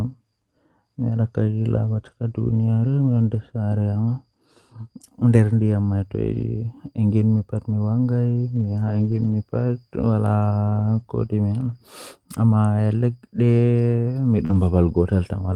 aɗon tokka kubaruuji duniyaaru Eyi, ko ɗum fuɗɗi e tawti news, kono ɗum wondi ndiyam jeyɗi. Ɓuri ko waɗde warude e hakke ko yimɓe heɓi laawol e nder duniya. Kono, ɓuri ɗum jokka fiyaama